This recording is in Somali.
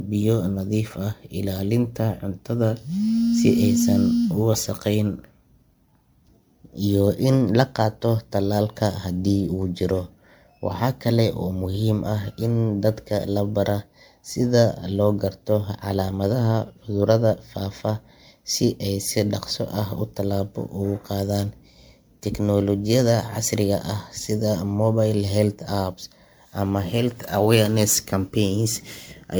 biyo nadiif ah, ilaalinta cuntada si aysan u wasakheyn, iyo in la qaato tallaalka haddii uu jiro. Waxa kale oo muhiim ah in dadka la baraa sida loo garto calaamadaha cudurada faafa si ay si dhaqso ah u tallaabo uga qaadaan. Teknolojiyada casriga ah sida mobile health apps ama health awareness campaigns ay.